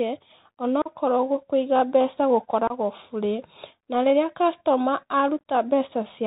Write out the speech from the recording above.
onakorwo kũiga mbeca gĩkoragwo burĩ na rĩrĩa kastoma aruta mbeca